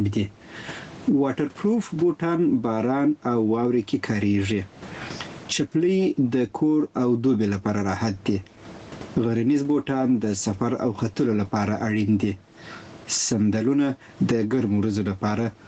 دي. واټر پروف بوټان باران او واورې کې کارېږي. چپلې د کور او دوبي لپاره راحت دي. غرنیز بوټان د سفر او ختلو لپاره اړین دي. سندلونه د ګرمو ورځو لپاره